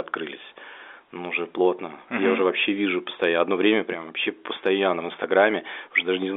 открылись. Ну, уже плотно. Угу. Я уже вообще вижу постоянно. Одно время прям вообще постоянно в Инстаграме. Уже даже не